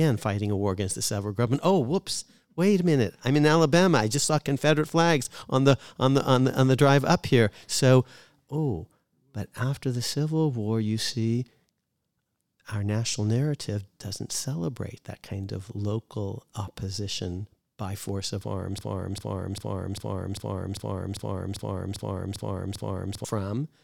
again, fighting a war against the central government. Oh, whoops. Wait a minute! I'm in Alabama. I just saw Confederate flags on the on the on the on the drive up here. So, oh, but after the Civil War, you see our national narrative doesn't celebrate that kind of local opposition by force of arms from